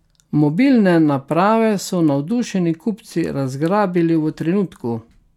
Mobilne naprave so navdušeni kupci razgrabili v trenutku.